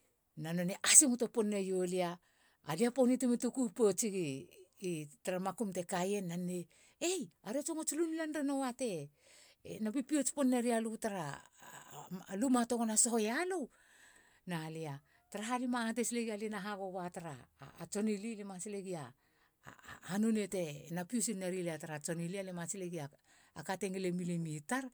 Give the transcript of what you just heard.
na nonei asingoto pon naiou lia. A lia poni timi tuku poutsigi i tara makum te kaien na nonei, ei are songots lunlan renou te na pipio pon neroa lö tara luma tegona sohoia lö. Na lia, taraha lia ma atei silegi alia na ha gou tara tson ili, alia ma atei silegi a hanonei tena pio sil nari lia tara tson ili. A lia ma atei silegi a ka te ngile milimio i tar.